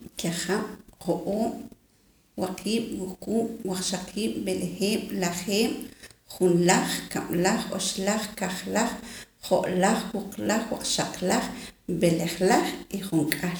kiajab' jo'oob' waqiib' wuquub' waqxaqiib' b'elejeeb' lajeeb' junlaj kab'laj oxlaj kajlaj jo'laj waqlaj wuqlaj waqxaqlaj b'elejlaj junk'ahl